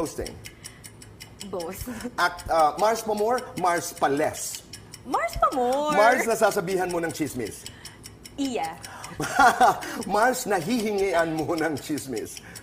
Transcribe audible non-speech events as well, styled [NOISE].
hosting? Both. At [LAUGHS] uh, Mars pa more, Mars pa less? Mars pa more. Mars, sasabihan mo ng chismis. Iya. [LAUGHS] Mars, nahihingian mo ng chismis.